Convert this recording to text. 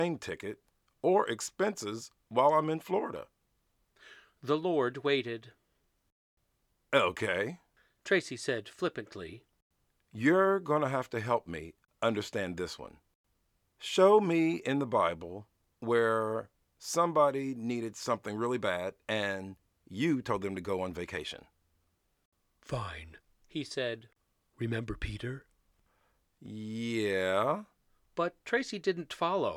ticket or expenses while I'm in Florida. The Lord waited. Okay, Tracy said flippantly. You're going to have to help me understand this one. Show me in the Bible where somebody needed something really bad and you told them to go on vacation. Fine, he said. Remember Peter? Yeah. But Tracy didn't follow.